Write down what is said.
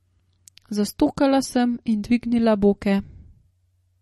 Zastokala sem in dvignila boke.